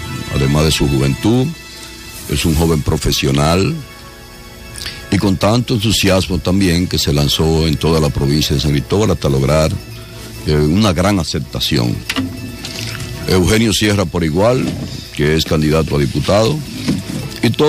además de su juventud, es un joven profesional y con tanto entusiasmo también que se lanzó en toda la provincia de San Cristóbal hasta lograr eh, una gran aceptación. Eugenio Sierra por igual, que es candidato a diputado, y